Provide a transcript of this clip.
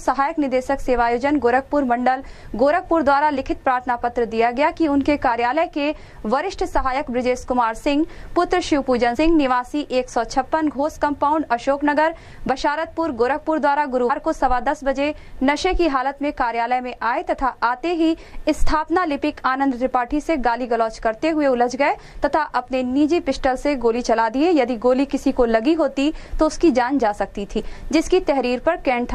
सहायक निदेशक सेवायोजन गोरखपुर मंडल गोरखपुर द्वारा लिखित प्रार्थना पत्र दिया गया कि उनके कार्यालय के वरिष्ठ सहायक ब्रजेश कुमार सिंह पुत्र शिवपूजन सिंह निवासी एक घोष कंपाउंड अशोकनगर बशारतपुर गोरखपुर द्वारा गुरुवार को सवा दस बजे नशे की हालत में कार्यालय में आए तथा आते ही स्थापना लिपिक आनंद त्रिपाठी से गाली गलौज करते हुए उलझ गए तथा अपने निजी पिस्टल से गोली चला दिए यदि गोली किसी को लगी होती तो उसकी जान जा सकती थी जिसकी तहरीर तकरीर पर कैंट